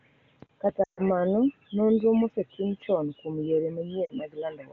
Kata kamano, nonro mosetim chon kuom yore manyien mag lando